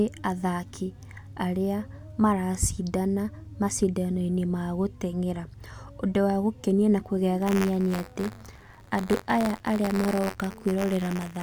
athaki arĩa maracindana macindano-inĩ ma gũteng'era, ũndũ wa gũkena na kũgegania nĩ atĩ, andũ aya arĩa maroka kwĩrorera